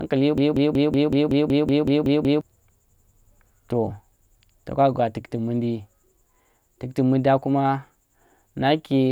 hankali to to ka gwa tukti mundi tukti munda kuma nake